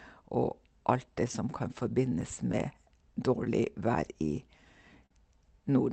Og alt det som kan forbindes med dårlig vær i